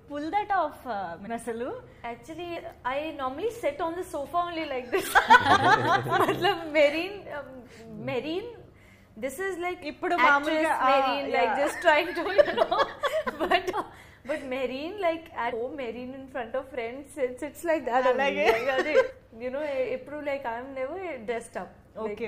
Pull that of అసలు actually I normally sit on the sofa only like this మతలబ్ marine marine this is like ఇప్పుడు మామూలుగా marine like just trying to but But Marine, like at home, Marine in front of friends, it's, it's like that. like, you know, April, like I'm never dressed up. Okay, like, okay.